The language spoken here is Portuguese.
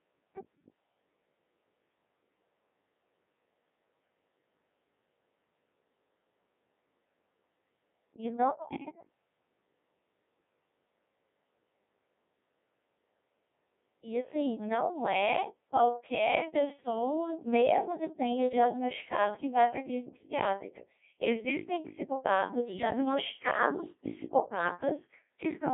E não E assim, não é qualquer pessoa, mesmo que tenha diagnosticado, que vai para a clínica psiquiátrica. Existem psicopatas, diagnosticados psicopatas, que estão